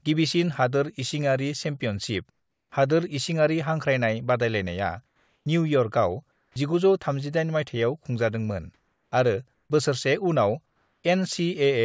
गिबिसिन हादोर इसिङरि चेम्पियनशिप, हादोर इसिङारि हांख्रायनाय बादायलायनाया न्युयर्काव, 1938 मायथायाव खुंजादोंमोन आरो बोसोरसे उनाव एन.सी.ए.ए